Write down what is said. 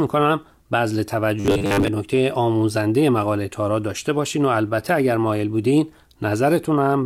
میکنم بذل توجهی هم به نکته آموزنده مقاله تارا داشته باشین و البته اگر مایل بودین نظرتون هم